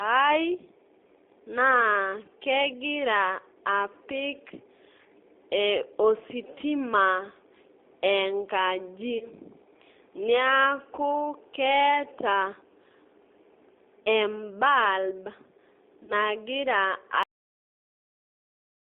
naa kegira apik ositima enkaji niaku keeta ebulb nagira